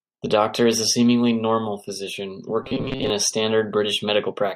The doctor is a seemingly "normal" physician working in a standard British medical